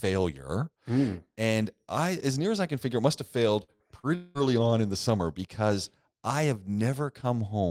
failure, mm. and I, as near as I can figure, it must have failed pretty early on in the summer because I have never come home